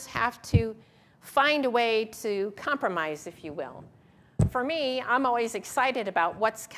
have to find a way to compromise, if you will. For me, I'm always excited about what's